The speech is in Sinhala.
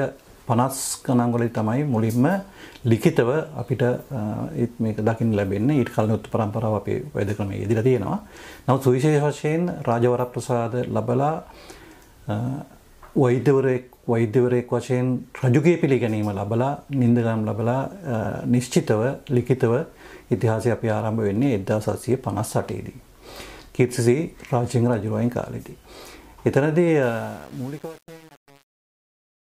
1750 ගණන් වලදී තමයි මුලින්ම ලිඛිතව අපිට මේක දකින්න ලැබෙන්නේ. ඊට කලින් උත් પરම්පරාව අපේ වෛද්‍ය ක්‍රමයේ ඉදිරියට තියෙනවා. නමුත් සුවිශේෂ වශයෙන් රාජවර ප්‍රසාද ලබලා වෛද්‍යවරයෙක් වෛද්‍යවරයෙක් වශයෙන් රජුගේ පිළිගැනීම ලබලා නින්දගම් ලබලා නිශ්චිතව ලිඛිතව ඉතිහාසය අපි ආරම්භ වෙන්නේ එදදා සසිය පනස් සටේදී. කිත්සිසේ රාජංග රජුරුවයින් කාලෙදී. එතරදී මූලික වශයෙන් අපේ